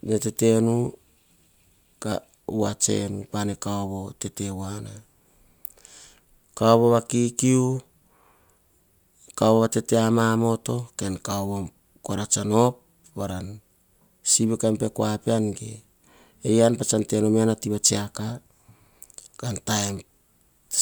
tenu ka voatsenu pane vo tete voana. Kaovo va kikiu kaovo va tete amamoto. Kaovo kora tsan op ka sino kaim po kua pean ean a ti va tsiaka. Ka taem